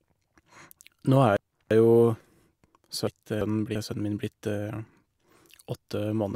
Nå er jo sønnen blitt sønnen min blitt åtte måneder.